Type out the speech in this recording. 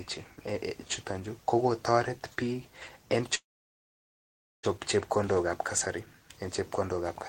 chuton chu ko kotoret biik en chepkondokab